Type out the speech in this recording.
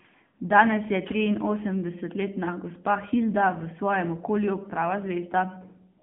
Danes je triinosemdesetletna gospa Hilda v svojem okolju prava zvezda.